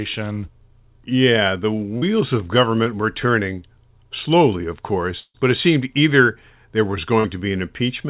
Yeah, the wheels of government were turning, slowly, of course, but it seemed either there was going to be an impeachment